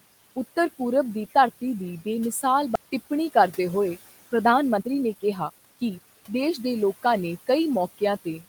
ਉੱਤਰ ਪੂਰਬ ਦੀ ਧਰਤੀ ਦੀ ਬੇਮਿਸਾਲ ਟਿੱਪਣੀ ਕਰਦੇ ਹੋਏ, ਪ੍ਰਧਾਨ ਮੰਤਰੀ ਨੇ ਕਿਹਾ ਕੀ ਦੇਸ਼ ਦੇ ਲੋਕਾਂ ਨੇ ਕਈ ਮੌਕੀਆਂ ਤੇ